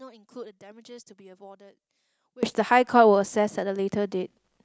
not include the damages to be awarded which the High Court will assess at a later date